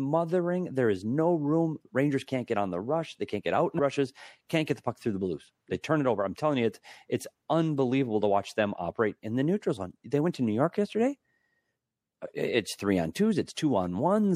smothering. There is no room. Rangers can't get on the rush. They can't get outnumbered rushes. Can't get the puck through the Blues. They turn it over. I'm telling you, it's, it's unbelievable to watch them operate in the neutral zone. They went to New York yesterday. Uh, it's three on twos. It's two on ones.